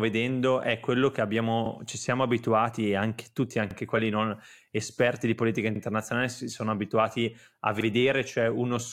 vedendo è quello che abbiamo, ci siamo abituati e anche tutti, anche quelli non esperti di politica internazionale, si sono abituati a vedere, cioè uno